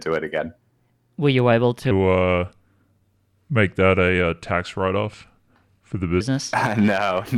into it again. Were you able to uh, make that a, a uh, tax write off? for the business? Uh, no,